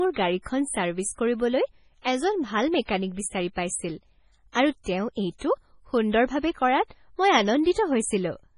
মোৰ গাড়ীখন ছাৰ্ভিছ কৰিবলৈ এজন ভাল মেকানিক বিচাৰি পাইছিল আৰু তেওঁ এইটো সুন্দৰভাৱে কৰাত মই আনন্দিত হৈছিলোঁ।